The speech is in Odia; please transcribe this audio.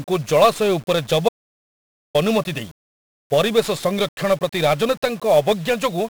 ଜଳାଶୟ ଉପରେ ଜବରଦଖଲ ଅନୁମତି ଦେଇ ପରିବେଶ ସଂରକ୍ଷଣ ପ୍ରତି ରାଜନେତାଙ୍କ ଅବଜ୍ଞା ଯୋଗୁଁ